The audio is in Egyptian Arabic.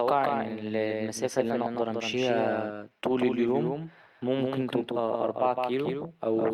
أتوقع إن الـ ـ المسافة اللي أنا أقدر أمشيها طول اليوم ممكن تبقى أربعة كيلو أو